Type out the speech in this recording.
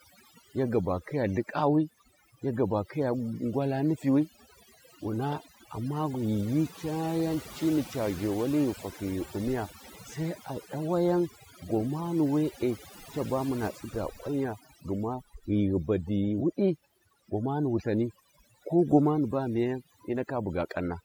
ya gaba Khiya uhiƙawi ya gaba Khiya ngwala nifiwi wuna Cuma ghi hi cayan cini ca zhewali ghu fakhi ghu uniya sai a ɗawayan gwamana’a wee caba muna tsiga ƙwanya gma ghighi badiyi wudi gwamani wulthani Ko gwamani baghi miyayau hi ndaka buga ƙanna,